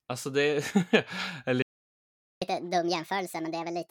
Alltså det är en lite dum jämförelse, men det är väl lite